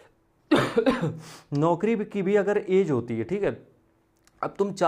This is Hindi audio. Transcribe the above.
नौकरी की भी अगर एज होती है ठीक है अब तुम